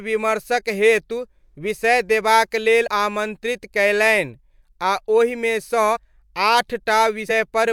विमर्शक हेतु विषय देबाक लेल आमन्त्रित कयलनि आ ओहिमे सँ आठ टा विषयपर